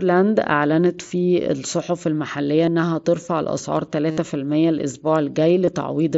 لاند أعلنت في الصحف المحلية أنها ترفع الأسعار 3% الأسبوع الجاي لتعويض